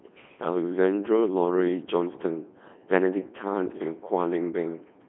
Alexander Laurie Johnston Benedict Tan and Kwek Leng Beng